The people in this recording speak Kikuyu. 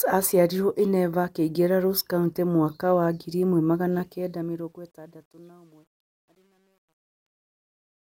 aaciarĩirwo Inver na akĩingĩra Ross County mwaka wa ngiri ĩmwe magana kenda mĩrongo ĩtandatũ na ũmwe arĩ na mĩaka ikũmi na ĩtano.